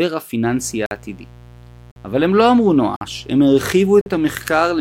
הפיננסי העתידי. אבל הם לא אמרו נואש, הם הרחיבו את המחקר